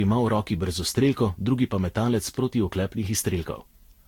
ima v roki brzostrelko, drugi pa metalec protioklepnih izstrelkov.